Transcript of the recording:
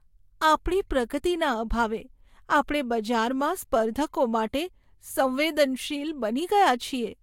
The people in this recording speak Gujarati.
આપણી પ્રગતિના અભાવે આપણે બજારમાં સ્પર્ધકો માટે સંવેદનશીલ બની ગયા છીએ.